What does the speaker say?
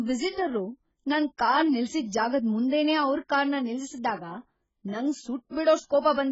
ವಿಸಿಟರ್ರು ನನ್ ಕಾರ್ ನಿಲ್ಸಿದ್ ಜಾಗದ್ ಮುಂದೆನೇ ಅವ್ರ್ ಕಾರ್‌ನ ನಿಲ್ಲಿಸ್ದಾಗ ನಂಗ್‌ ಸುಟ್ಬಿಡೋಷ್ಟ್ ಕೋಪ